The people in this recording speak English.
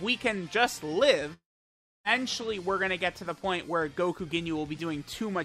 we can just live, eventually we're going to get to the point where Goku Ginyu will be doing too much